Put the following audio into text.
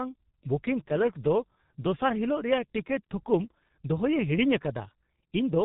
ᱵᱟᱝ ! Booking clerk ᱫᱚ ᱫᱚᱥᱟᱨ ᱦᱤᱞᱳᱜ ᱨᱮᱭᱟᱜ ᱴᱤᱠᱤᱴ ᱛᱷᱩᱠᱩᱢ ᱫᱚᱦᱚᱭᱮ ᱦᱤᱲᱤᱧ ᱟᱠᱟᱫᱟ ᱾ ᱤᱧ ᱫᱚ